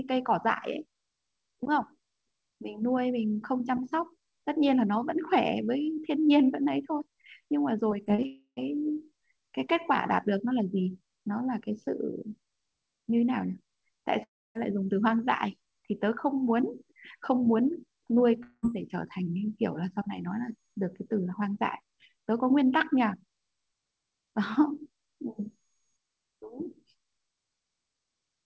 cây cỏ dại ấy đúng không mình nuôi mình không chăm sóc tất nhiên là nó vẫn khỏe với thiên nhiên vẫn ấy thôi nhưng mà rồi cái cái cái kết quả đạt được nó là gì nó là cái sự như thế nào nhỉ tại lại dùng từ hoang dại thì tớ không muốn không muốn nuôi con để trở thành những kiểu là sau này nói là được cái từ là hoang dại tớ có nguyên tắc nhỉ đó Ừ, đúng